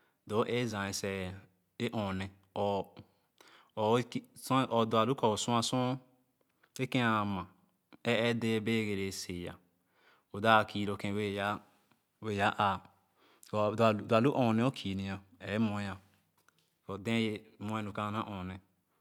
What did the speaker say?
Lo o a ech zan yesɛɛ e norne or alu doa kor sua su Kén ama ɛɛ-ɛɛdee bēė yegerebee Seah O dap Kii lokēn wɛɛ ye aa lo a lu nɔɔne o kiinia e me a dee ye mue nu kaana nɔɔne